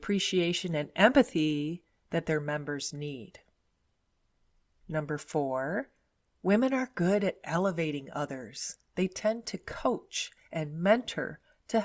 appreciation, and empathy that their members need. Number four, women are good at elevating others. They tend to coach and mentor to